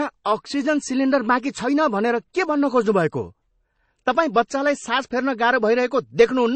Oxygen cylinder बाँकी छैन भनेर के भन्न खोज्नुभएको हो? तपाईँ बच्चालाई सास फेर्न गाह्रो भइरहेको देख्नुहुन्न?